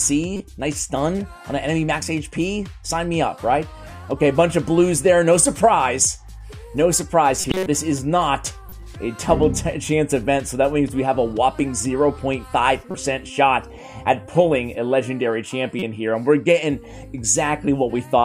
CC, nice stun on an enemy max HP. Sign me up, right? Okay, bunch of blues there. No surprise. No surprise here. This is not a double hmm. chance event, so that means we have a whopping 0.5% shot at pulling a legendary champion here, and we're getting exactly what we thought